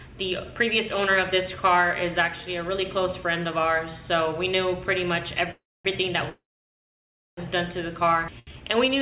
The previous owner of this car is actually a really close friend of ours, so we knew pretty much everything that was done to the car. And we knew